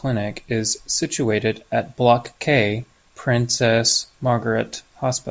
clinic is situated at Block K, Princess Margaret Hospital.